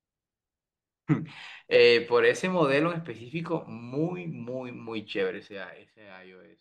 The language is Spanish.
Eh, por ese modelo en específico, muy, muy, muy chévere ese, ese iOS.